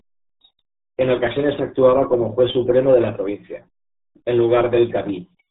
En ocasiones actuaba como juez supremo de la provincia, en lugar del cadí.